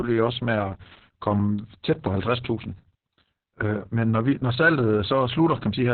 selvfølgelig også med at komme tæt på 50.000. Øh, men når, vi, når salget så slutter, kan man sige her